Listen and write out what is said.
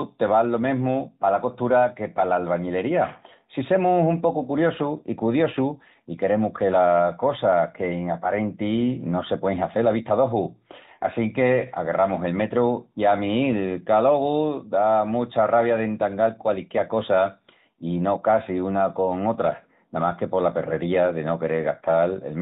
te val lo mesmu pala costura que pala albañilería. Si semus un pocu curiosus, i cudiosus, i queremus que las cosas quein aparentis no se puein hazel a vista d'oju. Assinque agarramus el metru i a miíl, qu'alogu da mucha ravia d'entangal qualisquiá cosa i no casi una cosa con otra, namás que pola perrería de no querel gastal el